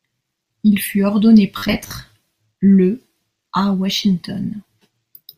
Il fut ordonné prêtre le à Washington.